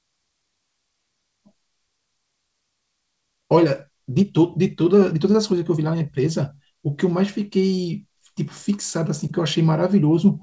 Olha, de tudo, de toda, de todas as coisas que eu vi lá na empresa, o que eu mais fiquei tipo fixado assim, que eu achei maravilhoso,